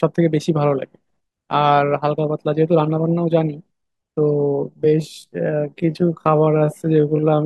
সব থেকে বেশি ভালো লাগে আর হালকা পাতলা যেহেতু রান্না বান্নাও জানি তো বেশ আহ, কিছু খাবার আছে যেগুলো